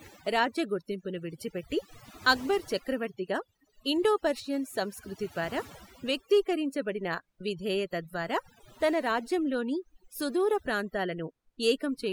రాజ్య గుర్తింపును విడిచిపెట్టి, అక్బర్ చక్రవర్తిగా ఇండో పర్షియన్ సంస్కృతి ద్వారా వ్యక్తీకరించబడిన విధేయత ద్వారా తన రాజ్యంలోని సుదూర ప్రాంతాలను ఏకం